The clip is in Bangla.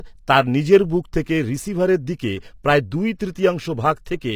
তার নিজের বুক থেকে রিসিভারের দিকে প্রায় দুই তৃতীয়াংশ ভাগ থেকে